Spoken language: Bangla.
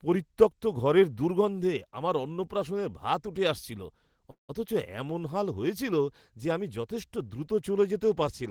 পরিত্যক্ত ঘরের দুর্গন্ধে আমার অন্নপ্রাশনের ভাত উঠে আসছিল। অথচ, এমন হাল হয়েছিল যে, আমি যথেষ্ট দ্রুত চলে যেতেও পারছিলাম